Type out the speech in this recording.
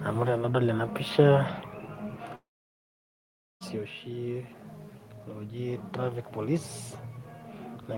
amu